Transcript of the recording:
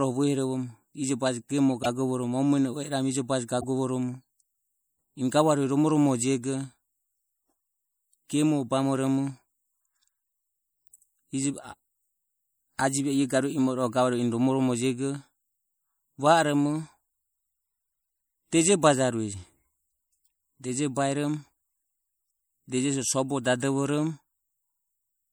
oroho nahoromo ijobaje gemore gagovoromo oe mueno e ijobaje gagovoromo eni ga vauere romoromorejego gemuore bamoromo ajive e ie garue imoiroho gavarueje enijego deje bajarueje. Deje baeromo deje sobore dadovoromo